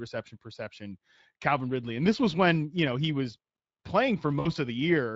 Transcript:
reception perception, Calvin Ridley, and this was when you know he was playing for most of the year